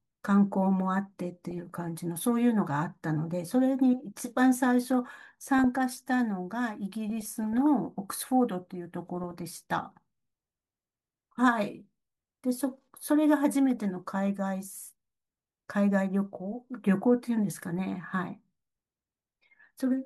観光もあってっていう感じの、そういうのがあったので、それに一番最初参加したのが、イギリスのオックスフォードっていうところでした。はい。で、そ、それが初めての海外海外旅行、旅行っていうんですかね。はい。それ、